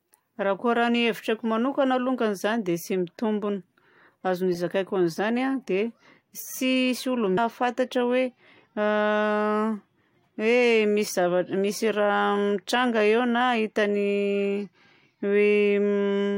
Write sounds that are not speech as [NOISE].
Raha kôran'ny hevitrako manokagna alongany zany dia tsy mitombina. Azon'ny izakaiko an'izany a dia tsisy olombelogna hahafantatra hoe [HESITATION] hoe misy zavatra- misy raha mitranga eo na hitany [HESITATION] hoe